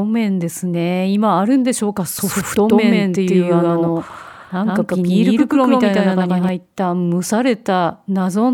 麺ですね今あるんでしょうかソフト麺っていうあのなんかビニール袋みたいな中に入った蒸された謎